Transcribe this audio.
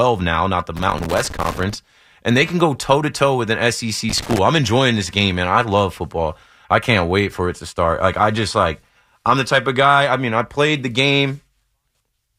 12 now, not the Mountain West Conference. And they can go toe to toe with an SEC school. I'm enjoying this game, man. I love football. I can't wait for it to start. Like, I just like I'm the type of guy, I mean, I played the game.